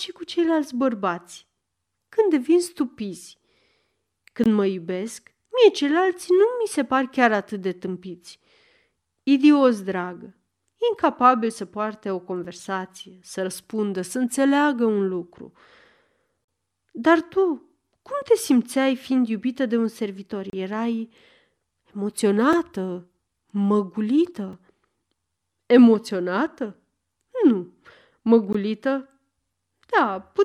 și cu ceilalți bărbați. Când devin stupizi, când mă iubesc, mie ceilalți nu mi se par chiar atât de tâmpiți. Idios, dragă, incapabil să poarte o conversație, să răspundă, să înțeleagă un lucru. Dar tu, cum te simțeai fiind iubită de un servitor? Erai emoționată, măgulită? Emoționată? Nu. Măgulită? Da,